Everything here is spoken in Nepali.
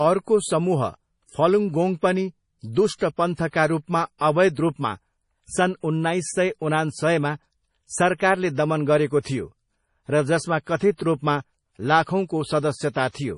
अर्को समूह, फलुङगोङ्ग पनि 'दुष्ट पन्थ'का रूपमा अवैध रूपमा सन् उन्नाइस सय उनान्सयमा सरकारले दमन गरेको थियो र जसमा कथित रूपमा लाखौँको सदस्यता थियो।